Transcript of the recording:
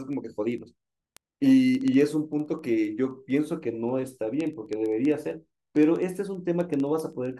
es como que jodidos. Y, y es un punto que yo pienso que no está bien, porque debería ser, pero este es un tema que no vas a poder